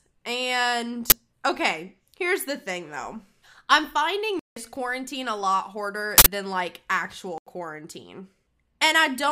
And Okay, here's the thing though. I'm finding quarantine a lot harder than like actual quarantine. And I don't